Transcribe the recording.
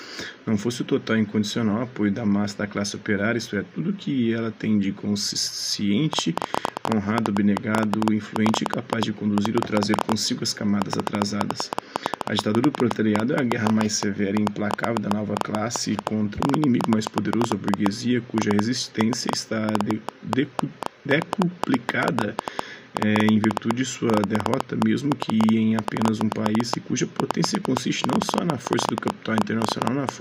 não fosse o total incondicional apoio da massa da classe operária, isto é, tudo que ela tem de consciente, honrado, abnegado, influente e capaz de conduzir ou trazer consigo as camadas atrasadas. A ditadura do proletariado é a guerra mais severa e implacável da nova classe contra um inimigo mais poderoso, a burguesia, cuja resistência está de, de decuplicada é, é, em virtude de sua derrota, mesmo que em apenas um país, e cuja potência consiste não só na força do capital internacional, na